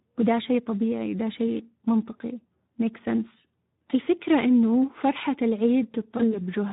وده شيء طبيعي ودا شيء منطقي ميك سنس الفكرة إنه فرحة العيد تتطلب جهد